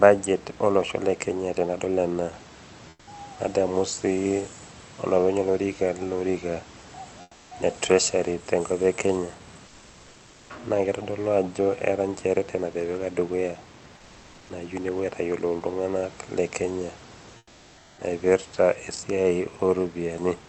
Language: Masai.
budget olosho le kenya tenadol ena nadamu sii olopeny olorika lilo orika le treasury tenkop e kenya naa kitodolu ajo era reten natipika dukuya nayieu nepuo aitayiolo iltung'anak le kenya naipirrta esiai oropiani.